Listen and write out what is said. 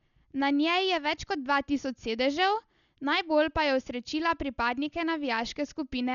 Na njej je več kot dva tisoč sedežev, najbolj pa je osrečila pripadnike navijaške skupine